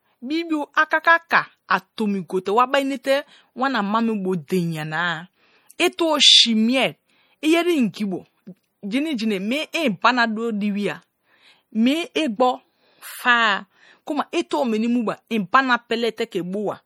bibio akaka ha a tomi gote wabar mete wana ama me bo dein youa-a tulos si mie syen inges jéné jèné mi mbana dno duai ya mie igbo fea kuma itubo me muba inbana pele te̱ ke boba